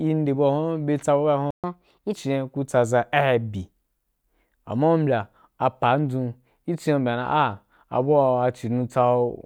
nde bu ba i hur bye tsa bu ba’i huan aji ku tsa za aì abyi, tama umbya a padʒun, gi ci an ku mbye dan a a ci don tsa